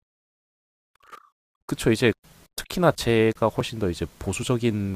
그쵸 이제 특히나 제가 훨씬 더 이제 보수적인